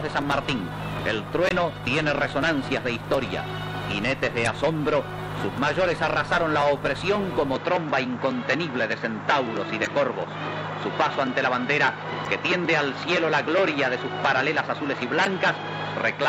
de San Martín. El trueno tiene resonancias de historia, jinetes de asombro, sus mayores arrasaron la opresión como tromba incontenible de centauros y de corvos. Su paso ante la bandera, que tiende al cielo la gloria de sus paralelas azules y blancas, reclama